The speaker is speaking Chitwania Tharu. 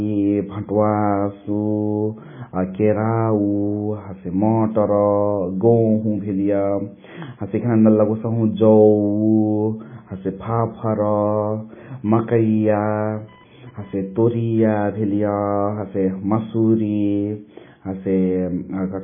भटवासु, अ केराउ, हसे मटर, हसे गोहु भेलिय । हसे एखना लगोसहु जौ, हसे फाफर्, मकैया हसे तोरिया भेलिय । हसे मसुरी हसे